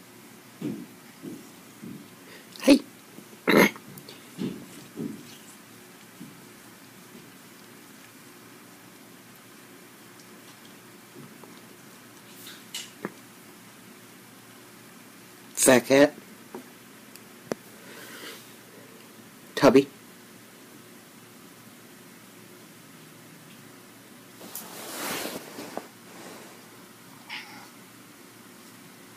Fat cat, Tubby.